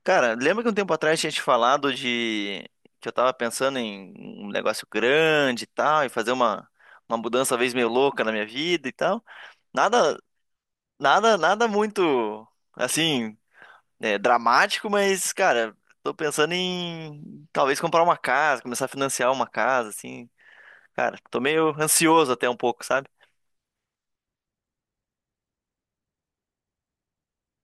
Cara, lembra que um tempo atrás tinha te falado de que eu tava pensando em um negócio grande e tal, e fazer uma, uma mudança talvez meio louca na minha vida e tal? Nada, nada, nada muito assim, é, dramático, mas, cara, tô pensando em talvez comprar uma casa, começar a financiar uma casa, assim. Cara, tô meio ansioso até um pouco, sabe?